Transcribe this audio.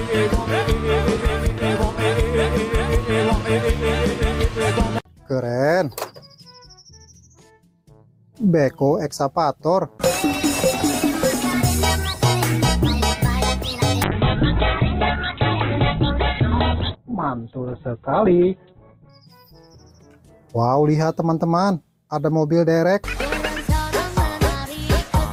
keren beko eksapator mantul sekali. Wow, lihat teman-teman, ada mobil derek.